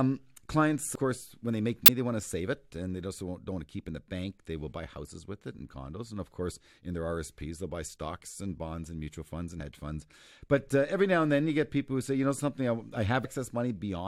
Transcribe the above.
clients, course, when they make money, they want to save it and they also don't want to keep in the bank. They will buy houses with it and condos. And of course, in their RSPs, they'll buy stocks and bonds and mutual funds and hedge funds. But uh, every now and then you get people who say, you know, something, I, I have excess money beyond.